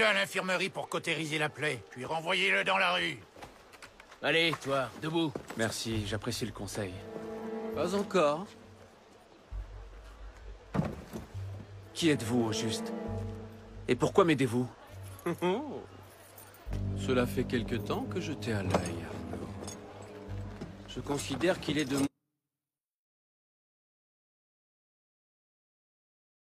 à l'infirmerie pour cautériser la plaie, puis renvoyez-le dans la rue. Allez, toi, debout. Merci, j'apprécie le conseil. Pas encore. Qui êtes-vous, au juste Et pourquoi m'aidez-vous Cela fait quelque temps que je t'ai à l'œil, Je considère qu'il est de